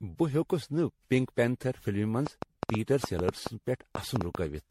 بہٕ ہیوٚکُس نہٕ پنک پینتھر فلمہِ منٛز پیٹر سیلرس پیٹھ اسن رکٲوتھ۔